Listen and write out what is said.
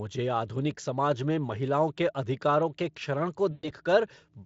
मुझे आधुनिक समाज में महिलाओं के अधिकारों के क्षरण को कर